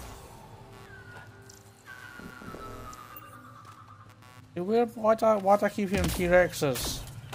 where what are what are keeping T Rexes.